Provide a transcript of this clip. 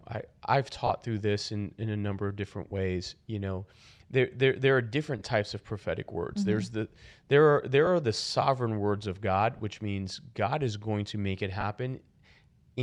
I I've taught through this in in a number of different ways. You know, there, there, there are different types of prophetic words. Mm-hmm. There's the, there are, there are the sovereign words of God, which means God is going to make it happen